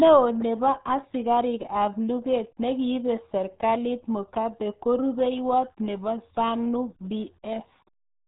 Neo nepo askariik ap lugeet negiibe serkaliit Mugabe ko rubeiwoot nepo Zanu-pf